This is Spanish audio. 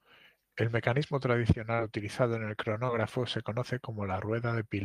El mecanismo tradicional utilizado en el cronógrafo se conoce como la rueda de